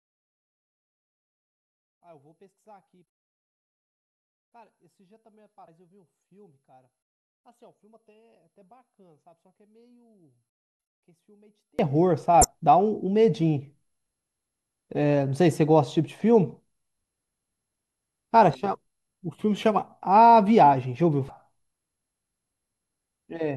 ah, eu vou pesquisar aqui. Cara, esse dia também pra trás eu vi um filme, cara. Assim, é um filme até, até bacana, sabe? Só que é meio. Que esse filme é meio de terror, sabe? Dá um, um medinho. É, não sei se você gosta desse tipo de filme. Cara, chama- o filme chama A Viagem. Já ouviu falar? É.